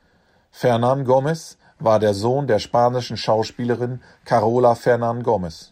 Fernán Gómez war der Sohn der spanischen Schauspielerin Carola Fernán Gómez.